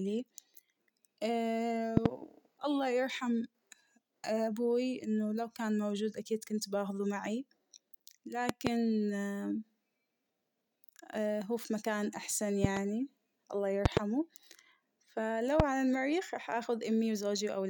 و الله يرحم أبوى أنه لو كان موجود أكيد كنت باخده معى ، لكن هو فى مكان أحسن يعنى الله يرحمه ، فالو على المريخ راح أخد امى وزوجى